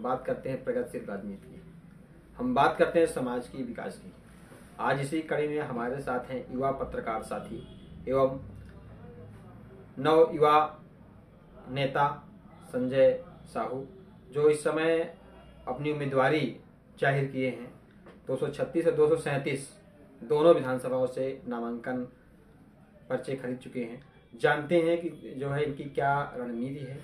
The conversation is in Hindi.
बात करते हैं प्रगतिशील राजनीति की हम बात करते हैं समाज की विकास की आज इसी कड़ी में हमारे साथ हैं युवा पत्रकार साथी एवं नव युवा नेता संजय साहू जो इस समय अपनी उम्मीदवारी जाहिर किए हैं 236 और दो दोनों विधानसभाओं से नामांकन पर्चे खरीद चुके हैं जानते हैं कि जो है इनकी क्या रणनीति है